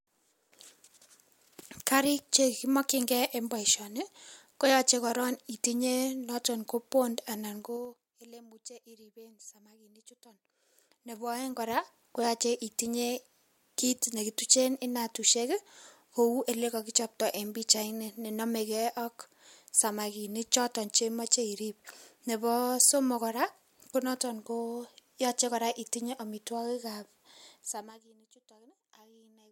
Kariik chekimakyigei en boisioni ko yachei korong itinyei korong anan ko Bond ole imuche iripeen samakinik chutoon ,nebo aeng kora koyachei itinyei kit ne kotucheen inatusiek kouu ele ele kakichaptoi en pichait ni ne namegei ak samakinik chotoon che machei iriip ,nebo somok kora ko notoon ko yachei kora itinyei amitwagiik ab samaginik chutoon ii akinai